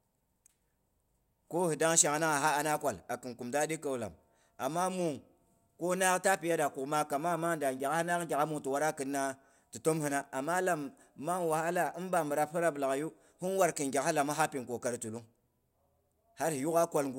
ko hi day shang nangha ha ana kwal. A kin kum dadi kau lam. Amma mwoong, ko naak ta piya da kuk maa kamaa nuangda, ngyanga bung gya'ghas bung ti warra kinna ti tom hina. Ama lam mang wahala in ba mi rab hi rabba laghai yu kowan kin gya'ghas lamu, ha pini ko kari tulung har hi yuk'gha kwal ngu